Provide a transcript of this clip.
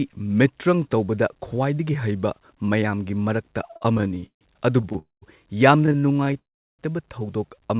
ꯃꯤꯇ꯭ꯔꯪ ꯇꯧꯕꯗ ꯈ꯭ꯋꯥꯢꯗꯒꯤ ꯍꯩꯕ ꯃꯌꯥꯝꯒꯤ ꯃꯔꯛꯇ ꯑꯃꯅꯤ꯫ ꯑꯗꯨꯕꯨ ꯌꯥꯝꯅ ꯅꯨꯡꯉꯥꯢꯇꯕ ꯊꯧꯗꯣꯛ